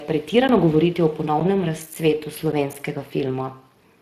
pretirano govoriti o ponovnem razcvetu slovenskega filma?